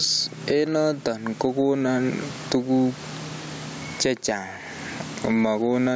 en noton kokonon tukuk chechang amakonon